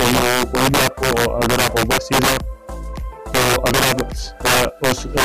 चाहिए हो कोई भी आपको अगर आप ओवरसीज़ हैं तो अगर आप उस